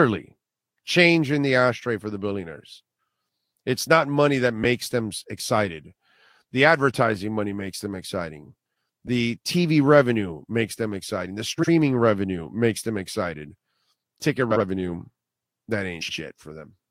literally change in the ashtray for the billionaires. It's not money that makes them excited. The advertising money makes them exciting. The TV revenue makes them exciting. The streaming revenue makes them excited. Ticket revenue, that ain't shit for them,